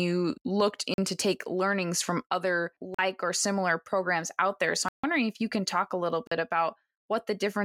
you looked in to take learnings from other like or similar programs out there. So wondering if you can talk a little bit about what the difference